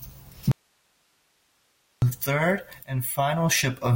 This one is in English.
the third and final ship of